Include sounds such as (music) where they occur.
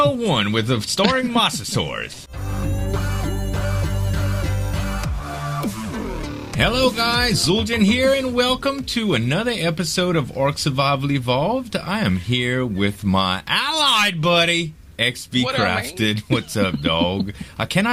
101 with the starring Mosasaurus. Hello, guys. Zueljin here, and welcome to another episode of Ark Survival Evolved. I am here with my allied buddy, XB what Crafted. What's up, (laughs) dog? I cannot